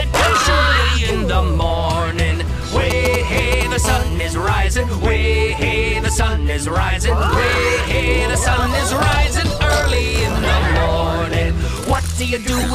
patch early in the morning. Way hey, the sun is rising. Way hey, the sun is rising. Way hey, the sun is rising early in do you do